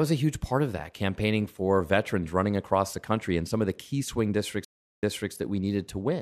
was a huge part of that, campaigning for veterans running across the country in some of the key swing districts that we needed to win.